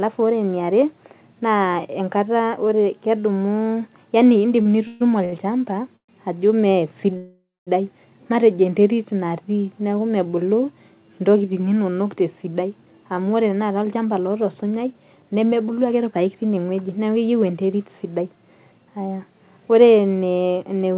Alafu ore ene iare naa enkata. Ore kedumu, yaani idim nitum olchamba ajo mesidai, matejo enterit natii ajo mebulu intokitin inonok tesidai. Amu ore tenakata olchamba ootaa osinyai nemebulu ake irpaek tineweji, neeku keyeu enterit sidai. Ore ene